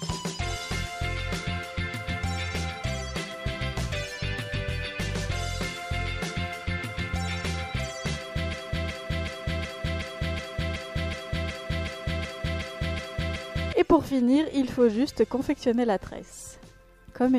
pour finir, il faut juste confectionner la tresse, comme